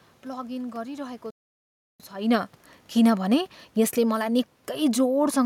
plug in गरिरहेको छैन किनभने यसले मलाई निक्कै जोडसँग